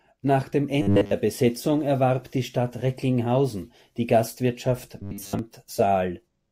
Nach dem Ende der Besetzung erwarb die Stadt Recklinghausen die Gastwirtschaft mitsamt Saal.